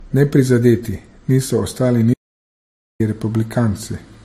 Neprizadeti niso ostali republikanci.